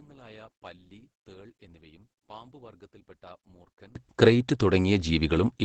ഉരഗങ്ങളായ പല്ലി, തേൾ, എന്നിവയും പാമ്പു വർഗ്ഗത്തിൽപ്പെട്ട മൂർഖൻ, ക്രെയിറ്റ് തുടങ്ങിയ ജീവികളും